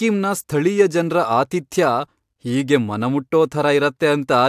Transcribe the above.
ಸ್ಥಳೀಯ ಜನ್ರ ಆತಿಥ್ಯ ಹೀಗೆ ಮನಮುಟ್ಟೋ ಥರ ಇರತ್ತೆ ಅಂತ